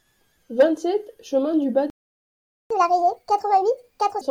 vingt-sept chemin du Bas de la Rayée, quatre-vingt-huit, quatre